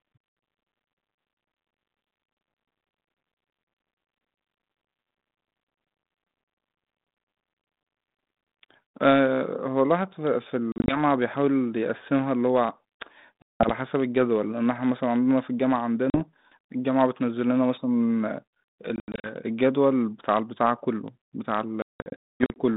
أه هو الواحد ف- في الجامعة بيحاول يقسمها اللي هو حسب الجدول لأن احنا مثلا عندنا في الجامعة عندنا الجامعة بتنزل لنا مثلا ال- الجدول بتاع البتاع كله بتاع ال- المديول كله